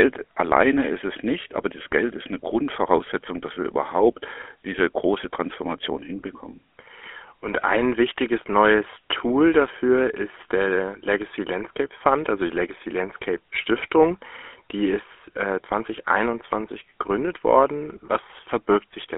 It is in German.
Geld alleine ist es nicht, aber das Geld ist eine Grundvoraussetzung, dass wir überhaupt diese große Transformation hinbekommen. Und ein wichtiges neues Tool dafür ist der Legacy Landscape Fund, also die Legacy Landscape Stiftung. Die ist äh, 2021 gegründet worden. Was verbirgt sich denn